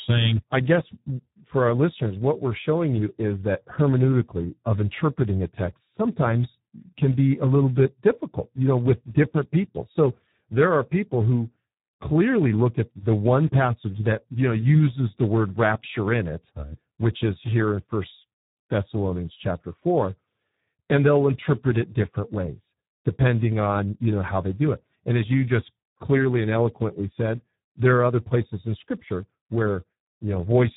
saying. I guess for our listeners, what we're showing you is that hermeneutically of interpreting a text sometimes can be a little bit difficult, you know, with different people. So there are people who clearly look at the one passage that you know uses the word rapture in it, right. which is here in First Thessalonians chapter four, and they'll interpret it different ways depending on you know how they do it. And as you just clearly and eloquently said, there are other places in Scripture where you know voices